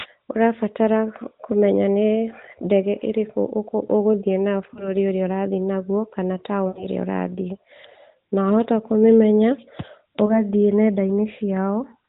Ũrabatara kũmenya nĩ ndege ĩrĩkũ ũgũthii nayo bũrũri ũrĩa ũrathiĩ nagwo kana taũni ĩrĩa ũrathiĩ, na wahota kũmĩmenya ũgathiĩ nenda-inĩ ciao